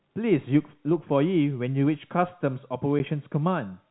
please look for Yee when you reach Customs Operations Command